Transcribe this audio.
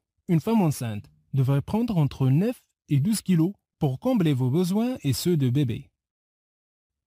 une femme enceinte devrait prendre entre 9 et 12 kg pour combler vos besoins et ceux de bébé.